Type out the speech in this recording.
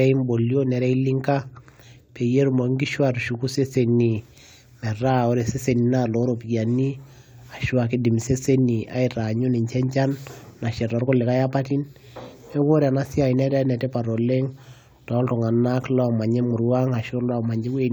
ibolio, nerewi linka, peyie etumoki nkishu aatushuku seseni, metaa ore eseseni na iloooropiyiani ashuu aa kidim iseseni aatanyu ninche enchan. nasha toorkulikae apaitin. neeku ore ena siai netaa ene tipat oleng'.tooltunganak loomanya emurua ang ashu loomanaya ewuei